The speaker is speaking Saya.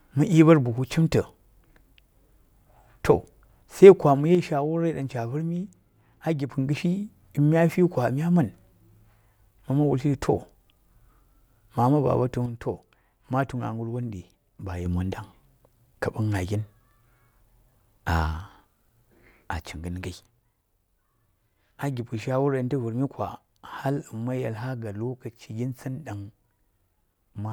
﻿Ka ɗiɓar bufu chimta to se kwa ma yel shawarai ɗan cha virmi in mya fi kwa mya man ma man wulshi tu to mama baba tu matun gah garwan ɗi amma ba yi monda vung kaɓan ngah gin a chi gagain, a gibka shawarai ɗan to virmi kwa ma man yel har aga ɗan ma